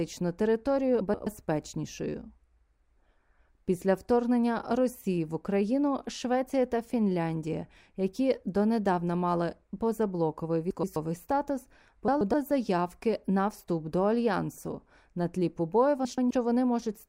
територію безпечнішою. Після вторгнення Росії в Україну Швеція та Фінляндія, які донедавна мали позаблоковий військовий статус, подали заявки на вступ до альянсу на тлі побоювань, що вони можуть